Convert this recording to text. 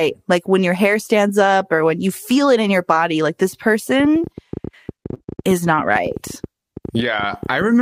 Like, when your hair stands up or when you feel it in your body, like, this person is not right. Yeah. I remember